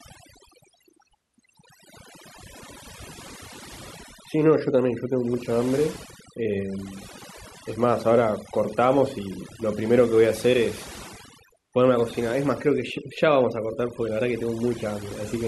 sí, no, yo también, yo tengo mucha hambre. Eh, es más, ahora cortamos y lo primero que voy a hacer es... ponerme a cocinar. Es más, creo que ya ya vamos a cortar porque la verdad que tengo mucha hambre. Así que